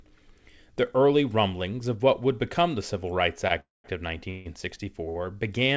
the early rumblings of what would become the Civil Rights Act of 1964 began